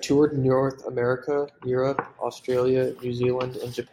toured North America, Europe, Australia, New Zealand and Japan.